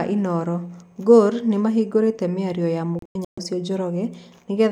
Inooro) Gor nĩ mahingũrite mĩario ya mũkenya ũcio Njoroge, nĩgetha